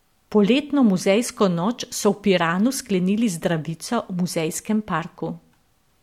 Poletno muzejsko noč so v Piranu sklenili z zdravico v muzejskem parku.